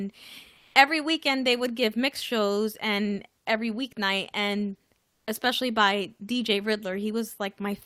every weekend they would give mixed shows and every weeknight, and especially by DJ Riddler. He was like my